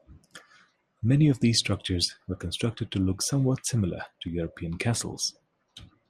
Many of these structures were constructed to look somewhat similar to European castles.